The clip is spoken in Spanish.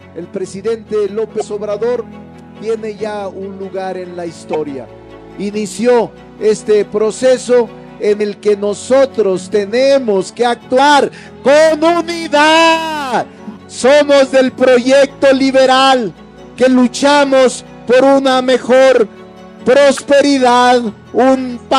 El presidente López Obrador tiene ya un lugar en la historia. Inició este proceso en el que nosotros tenemos que actuar con unidad. Somos del proyecto liberal que luchamos por una mejor prosperidad, un